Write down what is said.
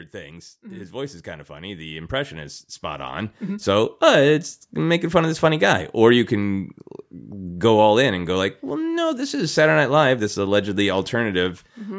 things. Mm-hmm. His voice is kind of funny. The impression is spot on. Mm-hmm. So uh, it's making fun of this funny guy. Or you can go all in and go like, well, no, this is Saturday Night Live, this is allegedly alternative mm-hmm.